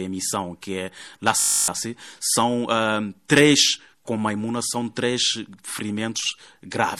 emissão, que é Lassana Yassi, são uh, três com maimuna são três ferimentos graves.